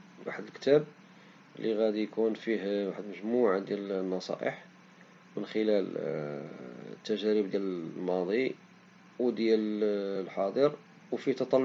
واحد الكتاب لي غادي يكون فيه مجموعة ديال النصائح من خلال التجارب الماضي وديال الحاضر وفيه حتى